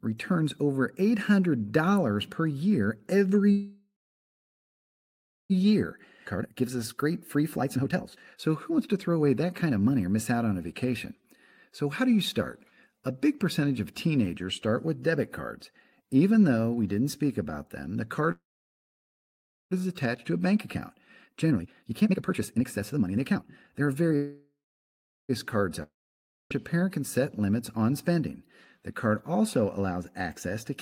returns over $800 per year every year. card gives us great free flights and hotels. So, who wants to throw away that kind of money or miss out on a vacation? So, how do you start? A big percentage of teenagers start with debit cards. Even though we didn't speak about them, the card is attached to a bank account. Generally, you can't make a purchase in excess of the money in the account. There are various cards a parent can set limits on spending. The card also allows access to